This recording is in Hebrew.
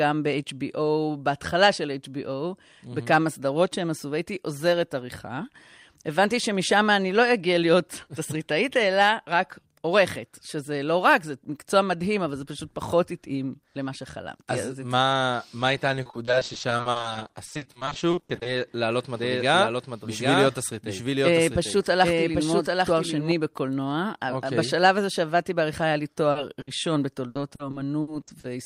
וגם ב-HBO, בהתחלה של HBO, mm-hmm. בכמה סדרות שהם עשו, והייתי עוזרת עריכה. הבנתי שמשם אני לא אגיע להיות תסריטאית, אלא רק עורכת, שזה לא רק, זה מקצוע מדהים, אבל זה פשוט פחות התאים למה שחלמתי. אז אז מה, מה הייתה הנקודה ששם עשית משהו כדי לעלות מדרגה? בשביל להיות תסריטאית. אה, פשוט הלכתי ללמוד תואר שני בקולנוע. Okay. אוקיי. בשלב הזה שעבדתי בעריכה היה לי תואר ראשון בתולדות האומנות